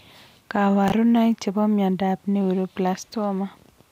Kaparunoik chepo miondap neuroblastoma